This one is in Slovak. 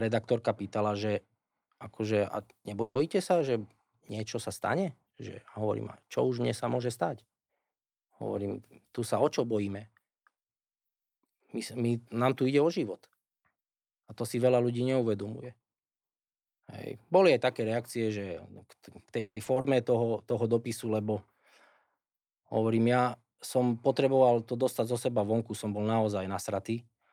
redaktorka pýtala, že akože, a nebojíte sa, že niečo sa stane? Že, a hovorím, a čo už mne sa môže stať? Hovorím, tu sa o čo bojíme? My, my, nám tu ide o život. A to si veľa ľudí neuvedomuje. Hej. Boli aj také reakcie, že no, k tej forme toho, toho dopisu, lebo hovorím, ja som potreboval to dostať zo seba vonku, som bol naozaj nasratý